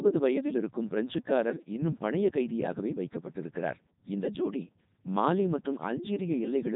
எழுபது வயதில் இருக்கும் பிரெஞ்சுக்காரர் இன்னும் பணயக் கைதியாகவே வைக்கப்பட்டிருக்கிறார், இந்த ஜோடி மாலி மற்றும் அல்ஜீரிய எல்லைகளுக்கு